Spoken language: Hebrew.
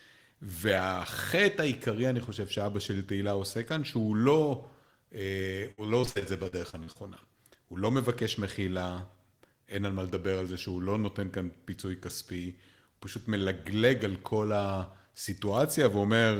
והחטא העיקרי, אני חושב, שאבא של תהילה עושה כאן, שהוא לא, אה, הוא לא עושה את זה בדרך הנכונה. הוא לא מבקש מחילה, אין על מה לדבר על זה שהוא לא נותן כאן פיצוי כספי, הוא פשוט מלגלג על כל הסיטואציה ואומר,